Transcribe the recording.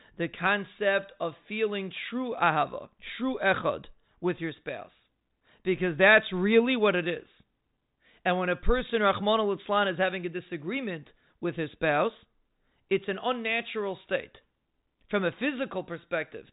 The concept of feeling true Ahava, true Echad, with your spouse. Because that's really what it is. And when a person, Rahman al is having a disagreement with his spouse, it's an unnatural state. From a physical perspective,